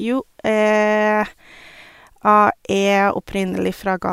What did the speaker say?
Jo, jeg er opprinnelig fra